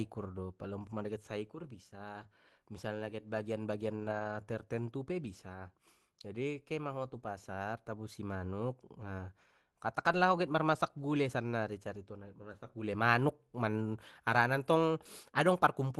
saikur do pala umpamana get saikur bisa, misalna get bagian bagian tertentu pe bisa jadi ke maho tu pasar tabusi manuk katakan lah ho get marmasak gule sannari caritona marmasak gule manuk man harana ntong adong parkumpulan